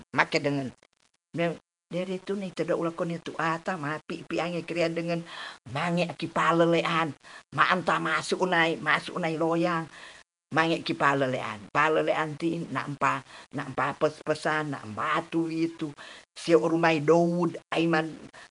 maket dengen ne deritunei tedo lakone tu ata mapipi ange kriadengen mange kipalelean manta masuk nae masuk nae loyang mange kipalelean palelean ti nampa-nampa nampa pes-pesan na batu witu sei rumai dout ai man